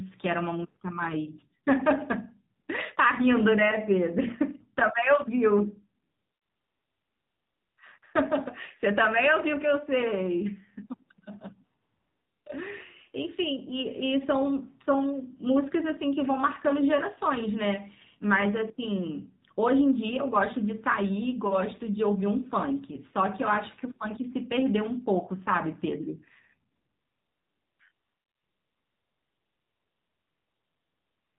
que era uma música mais. Tá rindo, né, Pedro? Também ouviu. Você também ouviu o que eu sei. Enfim, e, e são, são músicas assim que vão marcando gerações, né? Mas assim, hoje em dia eu gosto de sair e gosto de ouvir um funk. Só que eu acho que o funk se perdeu um pouco, sabe, Pedro?